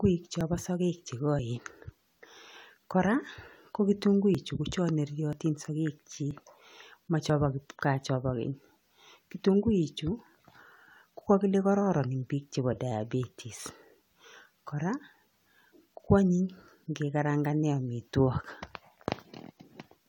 chapo sokek chekoen, Kora kokitunguichu kocho neriotin sokekyik mo chopokipkaa chapo keny, kitunguichu kokokile kororon en biik chepo Diabetis kora kwonyiny ngekaranganen amitwokik